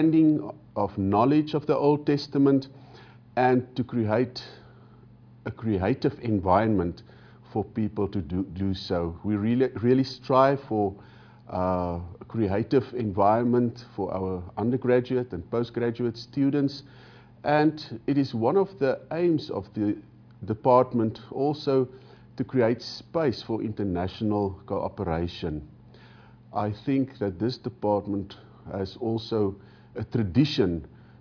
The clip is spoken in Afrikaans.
of knowledge of the Old Testament and to create a creative environment for people to do, do so. We really, really strive for uh, creative environment for our undergraduate and postgraduate students. And it is one of the aims of the department also to create space for international cooperation. I think that this department has also a tradition